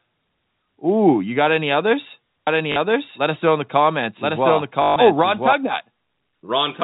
Ooh, you got any others? Let us know in the comments as well. Oh, Ron Tugnutt. Ron